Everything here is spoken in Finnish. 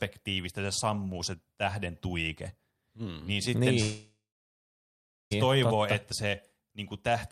perspektiivistä se sammuu se tähden tuike. Hmm. Niin sitten niin, se toivoo, totta. että se niin tähti